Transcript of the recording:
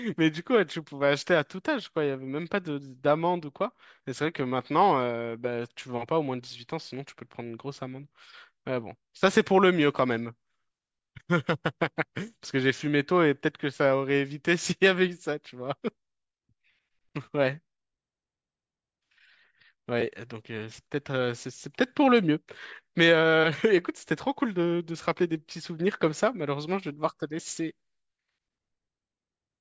Mais du coup, ouais, tu pouvais acheter à tout âge, quoi. Il y avait même pas de d'amende ou quoi. Et c'est vrai que maintenant, euh, bah, tu vends pas au moins de dix huit ans, sinon tu peux te prendre une grosse amende. Ouais, bon. Ça, c'est pour le mieux quand même. Parce que j'ai fumé tôt et peut-être que ça aurait évité s'il y avait eu ça, tu vois. Ouais. Ouais. Donc, euh, c'est peut-être euh, c'est c'est peut-être pour le mieux. Mais euh, écoute, c'était trop cool de, de se rappeler des petits souvenirs comme ça. Malheureusement, je vais devoir te laisser